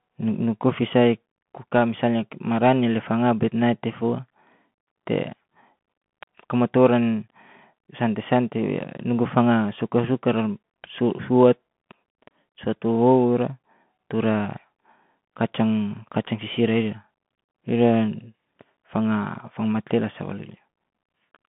nukofisai kuka misalnya marani'a le fangabet nai tei fo, tei kamatoran sante sante nugu fanga sukasukara suat, suatuou'ra tura kacang kacang sisira ira. Ira fanga matelasa walu.